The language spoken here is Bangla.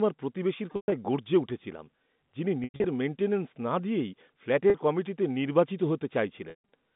আমার প্রতিবেশীর কথায় গর্জে উঠেছিলাম, যিনি নিজের মেইন্টেনেন্স না দিয়েই ফ্ল্যাটের কমিটিতে নির্বাচিত হতে চাইছিলেন!